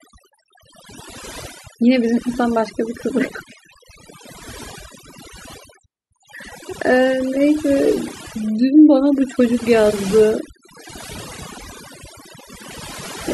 Yine bizim sınıftan başka bir kız. Ee, neyse dün bana bu çocuk yazdı.